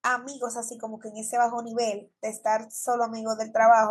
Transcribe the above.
amigos así como que en ese bajo nivel, de estar solo amigos del trabajo